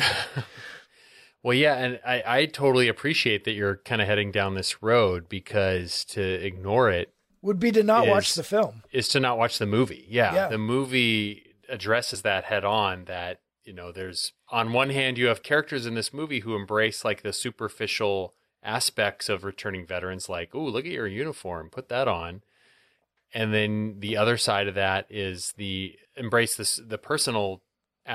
well, yeah, and I, I totally appreciate that you're kind of heading down this road because to ignore it would be to not is, watch the film. Is to not watch the movie. Yeah, yeah. The movie addresses that head on that, you know, there's on one hand you have characters in this movie who embrace like the superficial aspects of returning veterans like, "Oh, look at your uniform, put that on." And then the other side of that is the embrace this the personal